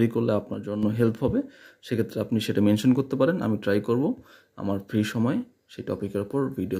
করলে আপনার জন্য হেল্প হবে সেক্ষেত্রে আপনি সেটা মেনশন করতে পারেন আমি ট্রাই করব আমার ফ্রি সময় সেই টপিকের ওপর ভিডিও